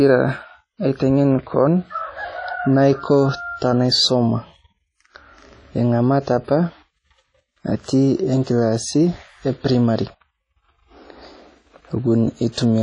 agira aiteng'en kewon enaiko tenaisoma. Eng'amata apa eton atii inkilasini e primary eton eitumiari